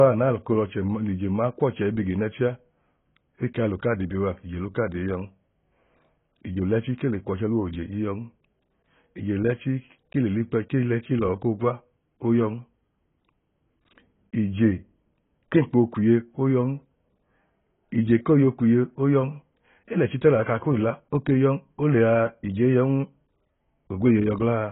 anaa koo lọchẹ maa l'ije ma kw'ọchẹ be giinẹchi a ekaa l'cardi bi wa ijo l'ucardi iyọn, ijo lẹchi kee le kwọchọ luwọ oje oyọn ijoi lẹchi ke le likpẹ kee lẹchi lọọ koo gwa oyọn, t'ije kenkpọ okwiye oyọn ije k'oyi okwiye oyan, elẹchi ta laa kaa koi la oke yọn oliyaa ijei yọn ogweeye yọ glaaa?